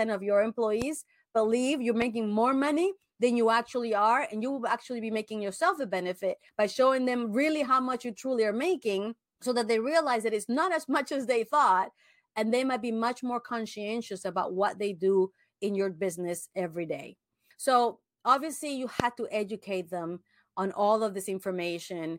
of your employees believe you're making more money than you actually are and you will actually be making yourself a benefit by showing them really how much you truly are making so that they realize that it's not as much as they thought and they might be much more conscientious about what they do in your business every day. So, obviously, you had to educate them on all of this information